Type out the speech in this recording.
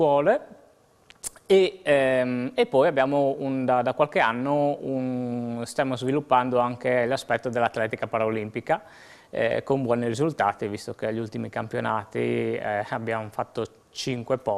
scuole e, ehm, e, poi abbiamo un, da, da, qualche anno un, stiamo sviluppando anche l'aspetto dell'atletica paraolimpica eh, con buoni risultati, visto che agli ultimi campionati eh, abbiamo fatto 5